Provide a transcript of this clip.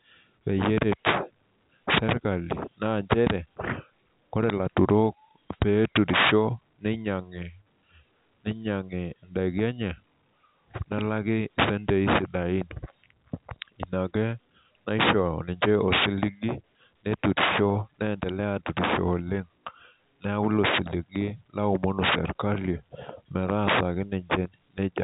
peyie eret sirkali, naa nchere ore ilaturol pee eturisho ninyiangu. idaiki enye, nelaaki sentii sidain. inake, naisho ninche osilgi. neturisho. neendelea aturisho oleng. neeku ilo osigi naomon sirkali metaasaki ninche nejia.